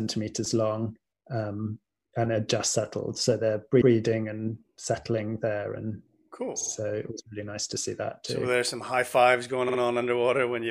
centimeters long um, and had just settled. So they're breeding and settling there. And cool. So it was really nice to see that too. So there's some high fives going on underwater when you